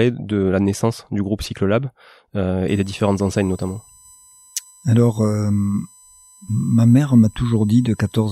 de la naissance du groupe Cyclolab et des différentes enseignes notamment Alors, ma mère m'a toujours dit de 14